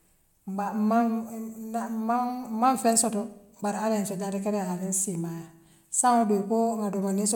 mba mba na maŋ maŋ feŋ soto bare allah yeeŋ soo jaatakendiyaa aniŋ siimayaa saaň wodoo koo na doomanding